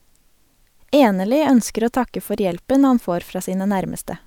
Enerly ønsker å takke for hjelpen han får fra sine nærmeste.